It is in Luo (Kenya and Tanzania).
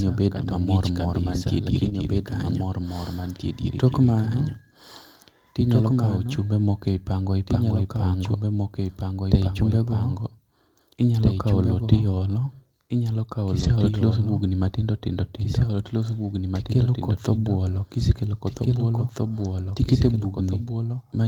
kata ong'ich kabisa lakini obed mamormor mantie ediere diere kanyo. Tok mano, to inyalo kawo chumbe moko ipango ipango ipango to ei chumbego, inyalo kawo lowo to iolo kiseolo to iloso ebugni matindo tindo tindo, to ikelo koth obuolo kisekelo koth obuolo to iketo bugni mane